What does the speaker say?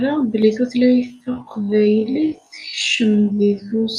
ara belli tutlayt taqbaylit tekcem deg